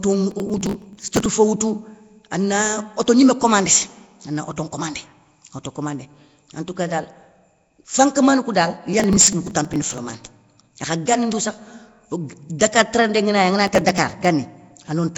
woutou, sotouufo woutou, ana auto gnimé commandé, ana auto nkomandé, auto commandé, antouka dal, fankama ni kou dal, iyani misskina ni kou tampindi folamané. Akha gani ndou sakh, og dakar téréndé nganagni anganagni tél dakar gani, alone